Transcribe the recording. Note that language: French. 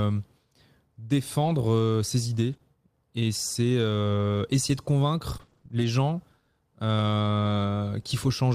défendre euh, ses idées et c'est euh, essayer de convaincre les gens euh, qu'il faut